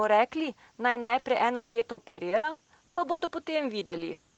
rekli, naj najprej eno leto operira, pa bodo potem videli?